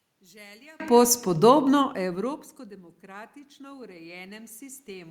Želja po spodobno evropsko demokratično urejenem sistemu.